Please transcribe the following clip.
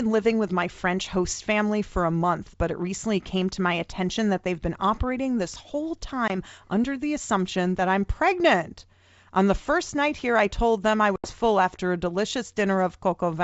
living with my French host family for a month, but it recently came to my attention that they've been operating this whole time under the assumption that I'm pregnant. On the first night here, I told them I was full after a delicious dinner of coq au